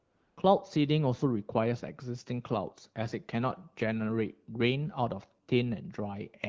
cloud seeding also requires existing clouds as it cannot generate rain out of thin and dry